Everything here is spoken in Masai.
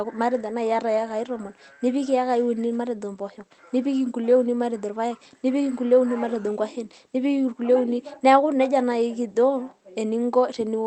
matejo nai iata iakai tomon nipik iakai uni matejo impoosho, nipik inkulie uni matejo irpaek, nipik inkulie uni matejo inkuashen neeku neija naai kijo eninko teniworr